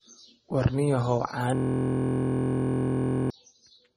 War ninyahow caanuhu